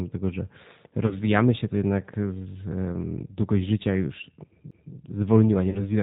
tego, że rozwijamy się, to jednak z, długość życia już zwolniła, nie rozwija